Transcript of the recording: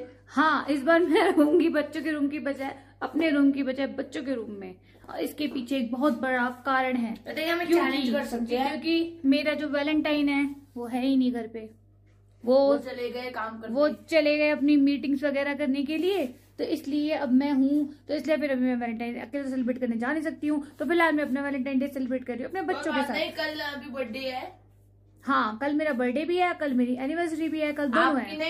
हाँ इस बार मैं रहूंगी बच्चों के रूम की बजाय अपने रूम की बजाय बच्चों के रूम में और इसके पीछे एक बहुत बड़ा कारण है क्योंकि मेरा जो वैलेंटाइन है वो है ही नहीं घर पे वो, वो चले गए काम करने वो चले गए अपनी मीटिंग्स वगैरह करने के लिए तो इसलिए अब मैं हूँ तो इसलिए फिर अभी मैं वैलेंटाइन अकेले सेलिब्रेट करने जा नहीं सकती हूँ तो फिलहाल मैं अपना वैलेंटाइन डे सेलिब्रेट कर रही हूँ अपने बच्चों के साथ कल अभी बर्थडे है हाँ कल मेरा बर्थडे भी है कल मेरी एनिवर्सरी भी है कल दोनों है नहीं